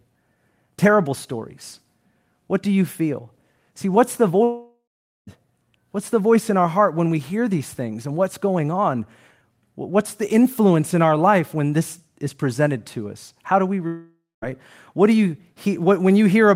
terrible stories, what do you feel? See, what's the voice What's the voice in our heart when we hear these things and what's going on? What's the influence in our life when this is presented to us. How do we right? What do you he, what, when you hear